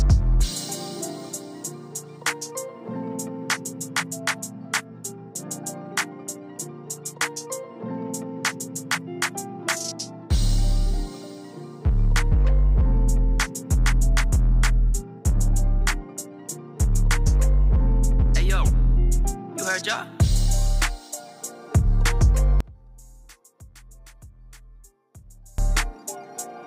Yeah.